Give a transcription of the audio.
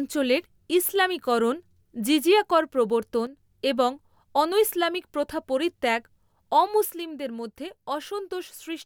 অঞ্চলের ইসলামিকরণ, জিজিয়া কর প্রবর্তন এবং অনৈসলামিক প্রথা পরিত্যাগ অমুসলিমদের মধ্যে অসন্তোষ সৃষ্টি